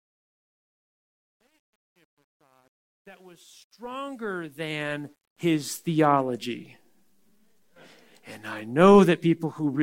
Job and his relationship with God that was stronger than his theology. And I know that people who